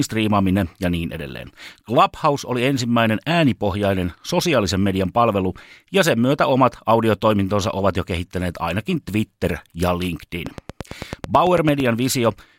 striimaaminen ja niin edelleen. Clubhouse oli ensimmäinen äänipohjainen sosiaalisen median palvelu ja sen myötä omat audiotoimintonsa ovat jo kehittäneet ainakin Twitter ja LinkedIn. Bauer Median visio